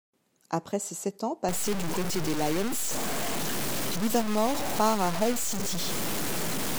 Après ses sept ans passés du côté des Lions, Livermore part à Hull City.